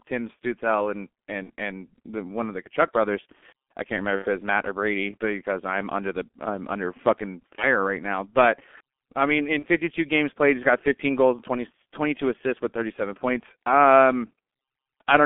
Tim Stützle and and and the, one of the Tkachuk brothers. I can't remember it was Matt or Brady, but because I'm under the I'm under fucking fire right now. But I mean, in 52 games played, he's got 15 goals and 20, 22 assists with 37 points. Um, I don't